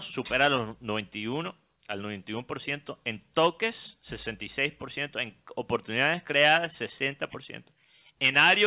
supera los 91 al 91%, en toques 66%, en oportunidades creadas 60%, en ario